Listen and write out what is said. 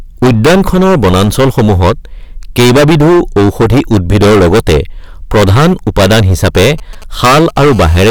উদ্যানখনৰ বনাঞ্চলসমূহত কেইবাবিধো ঔষধি উদ্ভিদৰ লগতে প্ৰধান উপাদান হিচাপে শাল আৰু বাঁহেৰে